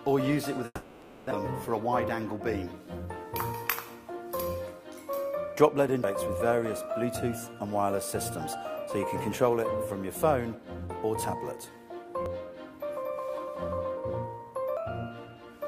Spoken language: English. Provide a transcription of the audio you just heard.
or use it without them for a wide angle beam. Dropled integrates with various Bluetooth and wireless systems, so you can control it from your phone or tablet.